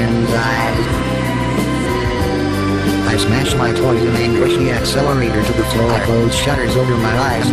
man's eyes. I smash my toys and then push the accelerator to the floor. I close shutters over my eyes